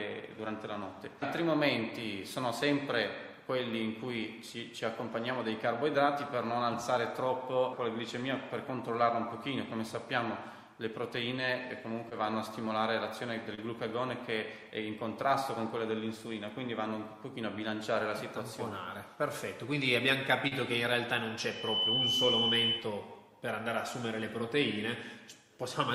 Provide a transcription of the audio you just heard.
durante, la notte. Altri momenti sono sempre quelli in cui ci, ci accompagniamo dei carboidrati per non alzare troppo la glicemia, per controllarla un pochino, come sappiamo le proteine comunque vanno a stimolare l'azione del glucagone che è in contrasto con quella dell'insulina, quindi vanno un pochino a bilanciare la situazione. Tamponare. Perfetto, quindi abbiamo capito che in realtà non c'è proprio un solo momento per andare a assumere le proteine, possiamo